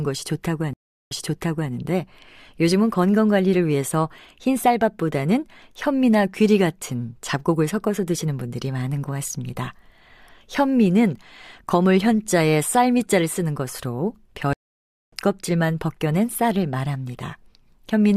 것이 좋다고 하는데 요즘은 건강 관리를 위해서 흰쌀밥보다는 현미나 귀리 같은 잡곡을 섞어서 드시는 분들이 많은 것 같습니다. 현미는 검을 현자에 쌀미자를 쓰는 것으로 벼의 겉껍질만 벗겨낸 쌀을 말합니다. 현미는